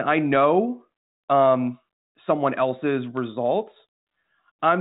I know um, someone else's results, I'm